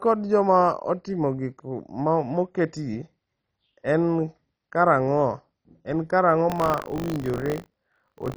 kod Joma Otimo Gik Moketi: En karang’o ma owinjore